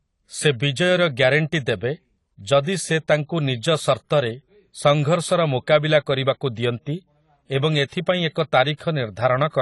ସେ ବିଜୟର ଗ୍ୟାରେଣ୍ଟି ଦେବେ ଯଦି ସେ ତାଙ୍କୁ ନିଜ ସର୍ତ୍ତରେ ସଂଘର୍ଷର ମୁକାବିଲା କରିବାକୁ ଦିଅନ୍ତି ଏବଂ ଏଥିପାଇଁ ଏକ ତାରିଖ ନିର୍ଦ୍ଧାରଣ